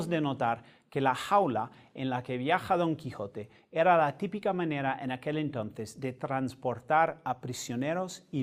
de notar que la jaula en la que viaja Don Quijote era la típica manera en aquel entonces de transportar a prisioneros y